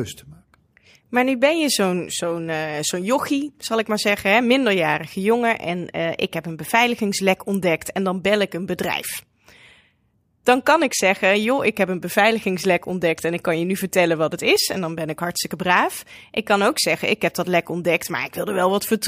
te maken. Maar nu ben je zo'n zo'n eh, zo'n jochie, zal ik maar zeggen, hè? minderjarige jongen. En eh, ik heb een beveiligingslek ontdekt en dan bel ik een bedrijf. Dan kan ik zeggen, joh, ik heb een beveiligingslek ontdekt en ik kan je nu vertellen wat het is. En dan ben ik hartstikke braaf. Ik kan ook zeggen, ik heb dat lek ontdekt, maar ik wil er wel wat voor